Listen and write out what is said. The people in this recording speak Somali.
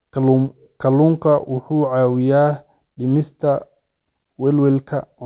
Kalluunku wuxuu caawiyaa dhimista welwelka